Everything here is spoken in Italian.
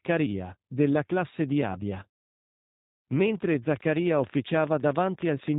Zaccaria, della classe di Abia. Mentre Zaccaria officiava davanti al